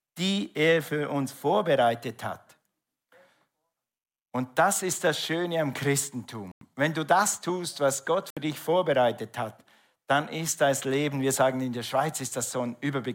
die er für uns vorbereitet hat. Und das ist das Schöne am Christentum. Wenn du das tust, was Gott für dich vorbereitet hat, dann ist das Leben, wir sagen in der Schweiz ist das so ein Überbegriff